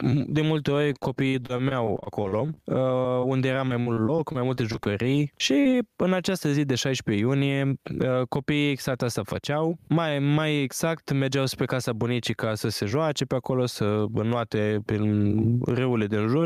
de multe ori copiii dormeau acolo, uh, unde era mai mult loc, mai multe jucării și în această zi de 16 iunie uh, copiii exact asta făceau, mai, mai exact mergeau spre casa bunicii ca să se joace pe acolo, să înoate pe râurile din jur